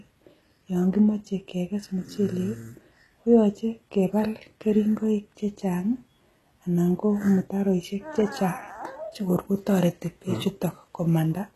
yon kimoche keges muchelek ii, koyoche kebal keringoik che chang anan ko mutaroisiek che chang, che kor kotoreti bechuto komanda